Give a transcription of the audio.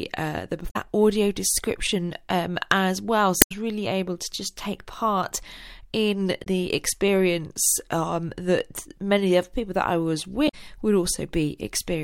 uh, the that audio description um, as well. So was really able to just take part in the experience um, that many of the people that I was with would also be